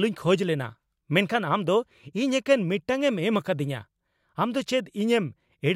ᱟᱹᱞᱩᱧ ᱠᱷᱚᱡ ᱞᱮᱱᱟ ᱢᱮᱱᱠᱷᱟᱱ ᱟᱢ ᱫᱚ ᱤᱧ ᱮᱠᱮᱱ ᱢᱤᱫᱴᱟᱝᱧᱮᱢ ᱮᱢᱟᱠᱟᱫᱤᱧᱟ ! ᱟᱢ ᱫᱚ ᱪᱮᱫ ᱤᱧᱮᱢ